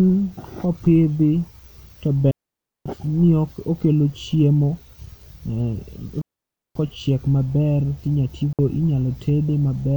kopidhi to ber miyo okelo chiemo. Eh, kochiek maber tinya tigo inyalo tede maber,